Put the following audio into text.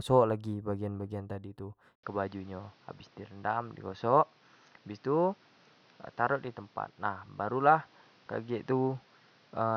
gosok lagi bagian-bagian tadi tu ke baju nyo, habis di rendam di gosok, habis tu tarok di tempat nah baru lah kagek tu